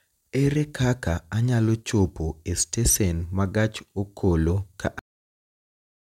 Ere kaka anyalo chopo e stesen ma gach okoloka